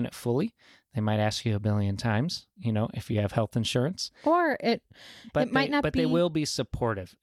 it fully. They might ask you a billion times, you know, if you have health insurance, or it, but it they, might not. But be... they will be supportive,